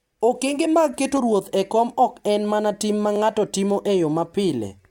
Okenge mag keto ruoth e kom ok en mana tim ma ng’ato timo e yo mapile;